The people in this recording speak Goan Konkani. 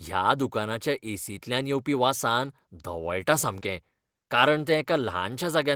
ह्या दुकानाच्या ए. सींतल्यान येवपी वासान धवळटा सामकें कारण तें एका ल्हानशा जाग्यांत